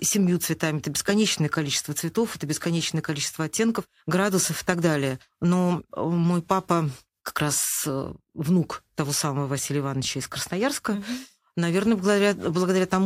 семью цветами. Это бесконечное количество цветов, это бесконечное количество оттенков, градусов и так далее. Но э, мой папа как раз э, внук того самого Василия Ивановича из Красноярска. Mm-hmm. Наверное, благодаря, благодаря тому,